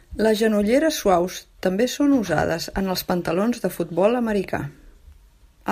Les genolleres suaus també són usades en els pantalons de futbol americà.